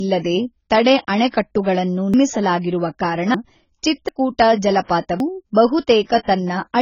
ತಡೆ-ಅಣೆಕಟ್ಟೆಗಳನ್ನು ನಿರ್ಮಿಸಲಾಗಿರುವ ಕಾರಣ ಚಿತ್ರಕೂಟ ಜಲಪಾತವು ಬಹುತೇಕ ತನ್ನ